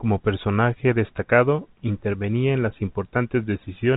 como personaje destacado, intervenía en las importantes decisiones